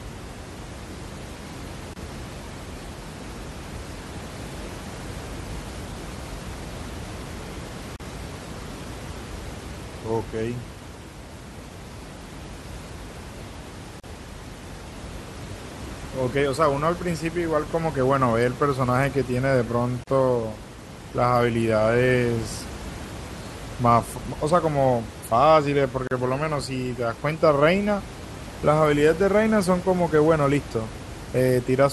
Ok. Ok, o sea, uno al principio igual como que, bueno, ve el personaje que tiene de pronto las habilidades más, f- o sea, como fáciles, porque por lo menos si te das cuenta, Reina, las habilidades de Reina son como que, bueno, listo, eh, tira